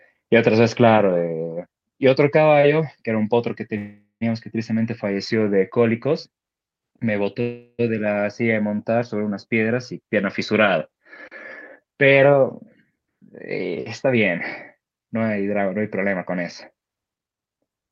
Y otras veces, claro, eh, y otro caballo, que era un potro que teníamos que tristemente falleció de cólicos, me botó de la silla de montar sobre unas piedras y pierna fisurada. Pero eh, está bien, no hay drama, no hay problema con eso.